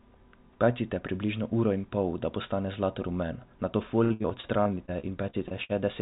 Pecite približno uro in pol, da postane zlatorumen, nato folijo odstranite in pecite še deset